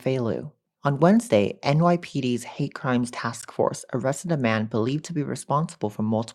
Fei Lu. On Wednesday, NYPD's Hate Crimes Task Force arrested a man believed to be responsible for multiple